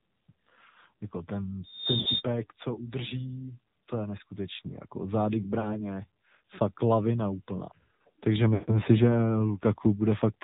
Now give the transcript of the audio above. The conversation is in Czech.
Jako ten, ten typek, co udrží, to je neskutečný. Jako zády k bráně, fakt lavina úplná. Takže si, že Lukaku bude fakt